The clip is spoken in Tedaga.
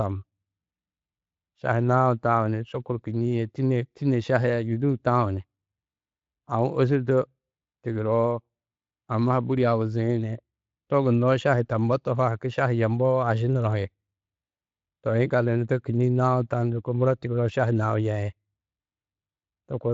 tam, šahi nau tau ni šukur kînniĩ yê tînne šahia yûduũ tau ni aũ ôsurdo tigiroo amma ha bûri abuziĩ ni to gunnoó šahi tammo tohoo haki šahi yemmoó aši nunohi. Toi yiŋgaldu yunu to kînniĩ nau tau lôko muro tigiroo šahi nau yeĩ, to koo